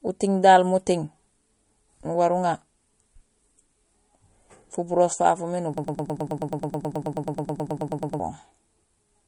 Uting daal muting, nuwar uŋa fuburoos fafu miin gafooŋ